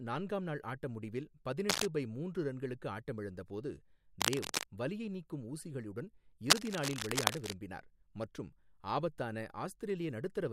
நான்காம் நாள் ஆட்ட முடிவில் பதினெட்டு பை மூன்று ரன்களுக்கு ஆட்டமிழந்தபோது, தேவ் வலியை நீக்கும் ஊசிகளுடன் இறுதி நாளில் விளையாட விரும்பினார் மற்றும் ஆபத்தான ஆஸ்திரேலிய நடுத்தர